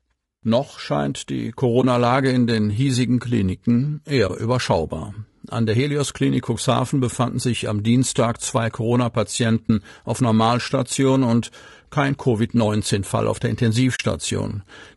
Noch scheint die Corona-Lage in den hiesigen Kliniken eher überschaubar. An der Helios-Klinik Cuxhaven befanden sich am Dienstag zwei Corona-Patienten auf Normalstation und kein Covid-19-Fall auf der Intensivstation,